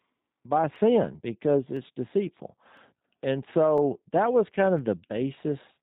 by sin because it's deceitful. And so that was kind of the basis